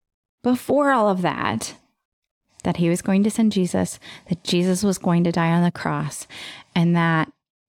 before all of that that he was going to send Jesus, that Jesus was going to die on the cross, and that